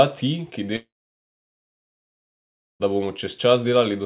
ti, ki da bomo čez čas delali